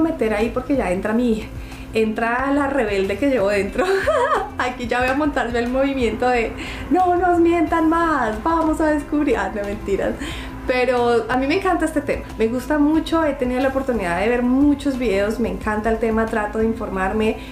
meter ahí porque ya entra mi entra la rebelde que llevo dentro. Aquí ya voy a montarme el movimiento de no nos mientan más, vamos a descubrir. Ah, mentiras. Pero a mí me encanta este tema, me gusta mucho, he tenido la oportunidad de ver muchos videos, me encanta el tema, trato de informarme,